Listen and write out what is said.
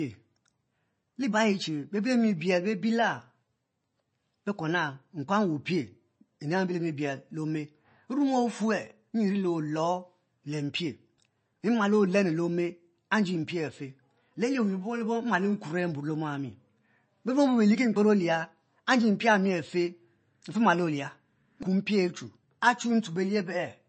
liba ayiche bebielimi biela, bekuena mpam wupie leome wum run ofe nyi iri leolo lempie malo olenu le ome nji mpie afe le alie wunya abo lebom mmal nkuo mbuo aome owani be bure mi buo belie olie nde mpie and afi mfe malo oha, nku mpie achu achu ntuob belie abeh